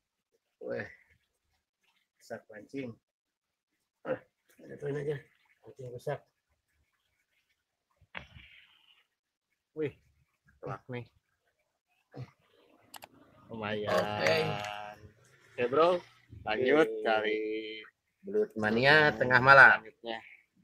Wih. Rusak pancing. Ah, ada aja. Pancing rusak. Wih, telak nih. Lumayan. Oke. Okay. Bro. Lanjut okay. cari belut mania hmm, tengah malam. Lanjutnya,